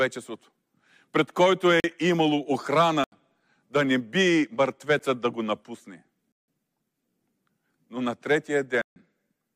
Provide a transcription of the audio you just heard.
човечеството, пред който е имало охрана да не би мъртвецът да го напусне. Но на третия ден,